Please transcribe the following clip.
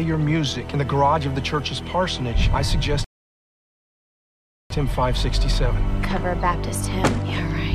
your music in the garage of the church's parsonage, I suggest him 567. Cover a Baptist hymn. Yeah, right.